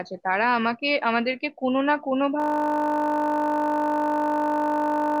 আছে তারা আমাকে আমাদেরকে কোনো না কোনো